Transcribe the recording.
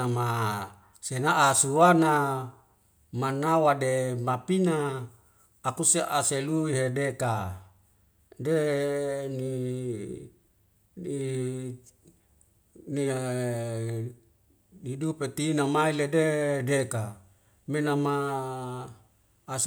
nama sena'a suwana manawa de mapina akuse aselu yedeka de ni ni bie nidup tina mailede deka menama